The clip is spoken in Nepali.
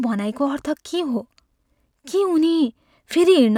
भनाइको अर्थ के हो? के उनी फेरि हिँड्न